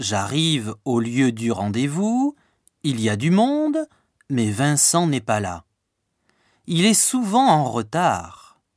J'arrive au lieu du rendez-vous, il y a du monde, mais Vincent n'est pas là. Il est souvent en retard.